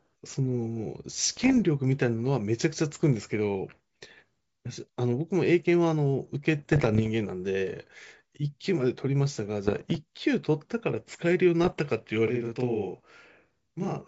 その、試験力みたいなのはめちゃくちゃつくんですけど、すあの、僕も英検はあの、受けてた人間なんで、1級まで取りましたが、じゃあ1級取ったから使えるようになったかって言われると、まあ、